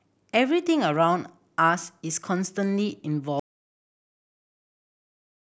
everything around us is constantly evolving